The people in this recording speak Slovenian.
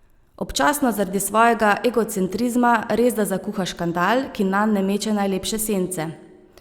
Občasno zaradi svojega egocentrizma resda zakuha škandal, ki nanj ne meče najlepše sence.